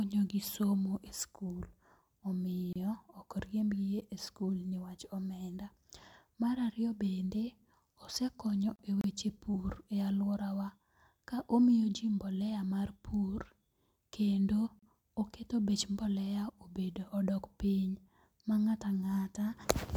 makonyogi somo e skul omiyo ok riembgi e skul niwach omenda. Mar ariyo bende, osekonyo e weche pur e alworawa ka omiyo ji mbolea mar pur, kendo oketo bech mbolea odok piny ma ng'ato ang'ata